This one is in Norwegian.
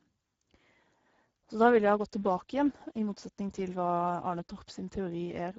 Så da vil det jo ha gått tilbake igjen, i motsetning til hva Arne Torp sin teori er,